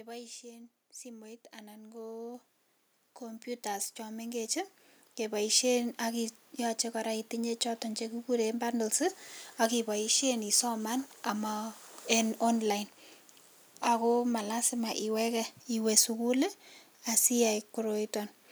keboisien simoit anan ko computers cho mengech ii, keboisien ak yoche kora itinye choton che kikuren bundles ii, ak iboisien isoman ama en online, ako ma lazima iweke iwe sukul ii asiyai koroiton,